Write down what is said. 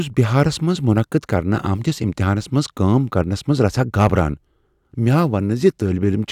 چھس بہارس منٛز منعقد کرنہٕ آمتس امتحانس منز کٲم کرنس منٛز رژھاہ گابران۔ مےٚ آو ونٛنہٕ ز طٲلب علم چھِ